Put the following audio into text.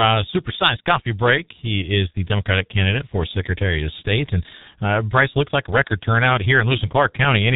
uh, supersized coffee break. He is the Democratic candidate for Secretary of State. And uh, Bryce looks like a record turnout here in Lewis and Clark County,